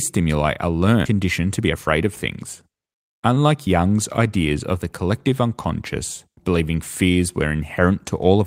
stimuli are learned. conditioned to be afraid of things. Unlike Jung's ideas of the collective unconscious, believing fears were inherent to all of